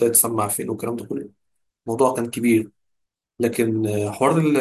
يتسمع فين والكلام ده كله الموضوع كان كبير لكن آه، حوار ال-